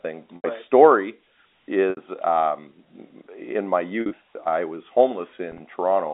thing. My right. story is um, in my youth, I was homeless in Toronto